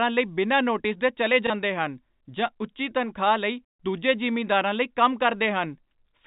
ਲਈ ਬਿਨਾਂ ਨੋਟਿਸ ਦੇ ਚਲੇ ਜਾਂਦੇ ਹਨ ਜਾਂ ਉੱਚੀ ਤਨਖ਼ਾਹ ਲਈ ਦੂਜੇ ਜ਼ਿਮੀਦਾਰਾਂ ਲਈ ਕੰਮ ਕਰਦੇ ਹਨ।